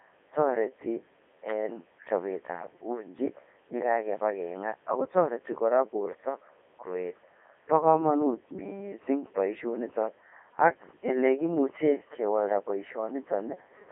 toreti en chobetab uchi yekakiba kengaa ako toreti koraa borto koyet, bo komonut missing boishoniton ak oleimuche kewalda boishoniton nii